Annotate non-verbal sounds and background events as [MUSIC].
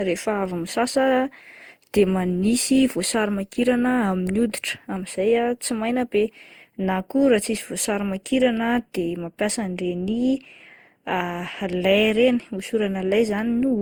rehefa avy misasa aho ah de manisy voasary makirana amin'ny hoditra amin'izay ah tsy maina be, na koa raha tsisy voasary makirana de mampiasa an'ireny [HESITATION] lait reny, hosorana lait zany ny